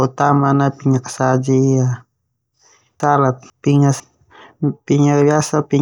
utama nai pingak saji ia. Pingak salad biasa